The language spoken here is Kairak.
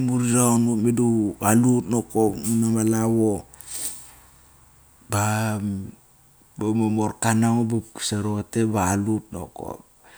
uri raun. Qalut nakop utna ma lavo. Bama mork nango. Roqote da qoir